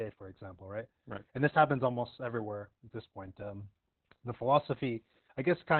day, for example, right? Right. And this happens almost everywhere at this point. Um, the philosophy, I guess, kind